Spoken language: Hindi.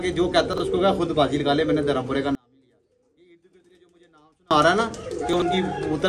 कि जो कहता था उसको क्या खुद बाजी लगा ले मैंने धर्मपुरे का आ रहा है ना कि उनकी उतर